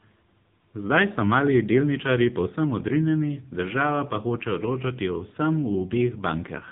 Zdaj so mali delničarji povsem odrinjeni, država pa hoče odločati o vsem v obeh bankah.